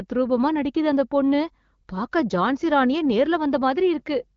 தத்ரூபமா நடிக்குது அந்த பொண்ணு! பாக்க ஜான்சி ராணியே நேர்ல வந்த மாதிரி இருக்கு.